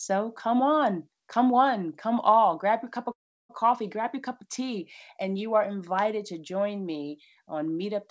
So come on, Come one, come all. Grab your cup of coffee, grab your cup of tea, and you are invited to join me on